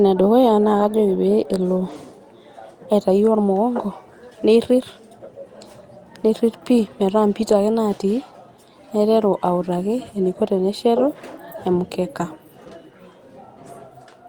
ene dukuya naa kajoki pee elo aitayu ormukong ,neirirr neirirr pi metaa mpit ake natii naiteru autaki eniko tenishet emukeka.